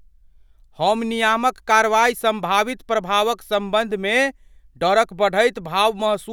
हम नियामक कार्रवाईक सम्भावित प्रभावक सम्बन्धमे डरक बढ़ैत भाव महसूस